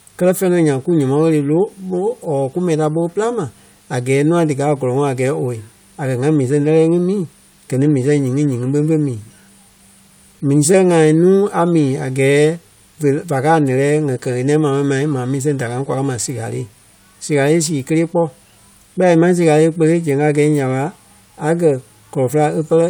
Kɛ́lɛ fɛ̂ɛ nɔ nyaŋ kú nyɔmɔɔ ɣele lóo ɓo or ku mɛni ta ɓo e pîlaŋ ma a gɛɛ nûa díkaa a kɔ́lɔŋɔɔ a gɛɛ owei a kɛ̀ ŋa mii sɛŋ lɛ́lɛɛ ŋí mii gɛ ni mii sɛŋ nyiŋi nyiŋi ɓé fe mii. Mii sɛŋ ŋai nuu a mii a gɛɛ ve- va káa a ǹɛ́lɛɛ ŋ̀gɛ kɛ-ɣeniɛi maa mɛni ma, ma mii sɛŋ da ka ŋí kwa ma sikalee. Sikalee sii kélee kpɔ́ kpɛɛ la ímaa sikalee kpele zɛŋ a gɛi nya ɓa a gɛ́ kɔlɔ-fela e bɛlɛ